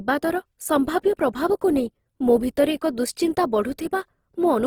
ବିବାଦର ସମ୍ଭାବ୍ୟ ପ୍ରଭାବକୁ ନେଇ ମୋ ଭିତରେ ଏକ ଦୁଶ୍ଚିନ୍ତା ବଢ଼ୁଥିବା ମୁଁ